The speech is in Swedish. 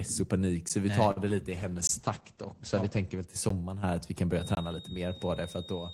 och panik så vi Nej. tar det lite i hennes takt också. Ja. Vi tänker väl till sommaren här att vi kan börja träna lite mer på det för att då,